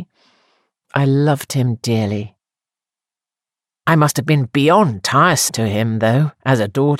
I loved him dearly. I must have been beyond tiresome to him, though, as a daughter.